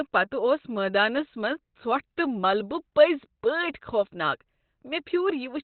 پتہٕ اوس میدانس منٛز ژھۄٹھ تہٕ ملبہ پٔزۍ پٲٹھۍ خوفناک، مےٚ پھیُور یہ